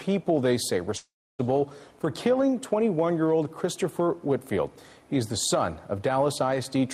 people they say responsible for killing 21 year old Christopher Whitfield. He's the son of Dallas ISD